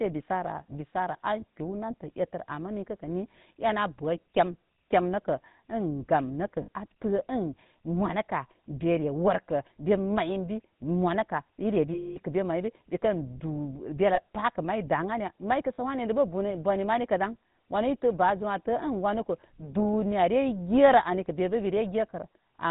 bisara an kpew nəmtə eftər ninkə ni en a bə kem kem nəkə ən gam nettə ən wanə ka bere wərkə mo nə ka iren ikə ben may in bi be kən du belə pa kə may daŋ aniya. May kə səw ani bə boni məni kə daŋ wanə itə ba zum antə wanə kə duniya re igere ani kə mi bə mi re gekərə